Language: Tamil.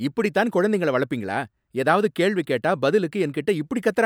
இப்படித்தான் குழந்தைங்கள வளப்பீங்களா? ஏதாவது கேள்வி கேட்டா பதிலுக்கு என்கிட்ட இப்படி